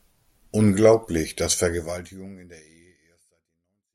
Unglaublich, dass Vergewaltigung in der Ehe erst seit den Neunzigern